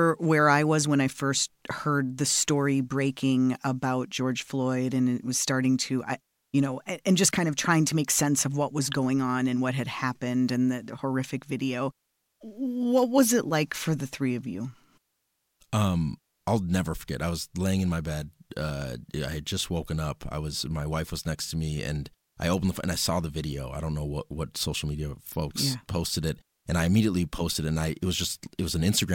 where I was when I first heard the story breaking about George Floyd, and it was starting to, you know, and just kind of trying to make sense of what was going on and what had happened and the horrific video. What was it like for the three of you? Um, I'll never forget. I was laying in my bed. Uh, I had just woken up. I was my wife was next to me, and I opened the and I saw the video. I don't know what what social media folks yeah. posted it, and I immediately posted. It and I it was just it was an Instagram